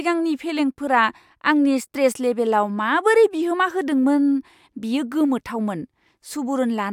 सिगांनि फेलेंफोरा आंनि स्ट्रेस लेबेलआव माबोरै बिहोमा होदोंमोन बेयो गोमोथावमोन! सुबुरुन